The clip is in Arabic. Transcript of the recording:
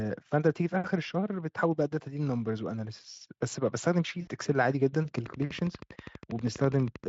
فانت بتيجي في اخر الشهر بتحول بقى الداتا دي لنمبرز واناليسيس بس بقى بستخدم شيت اكسل عادي جدا كالكوليشنز وبنستخدم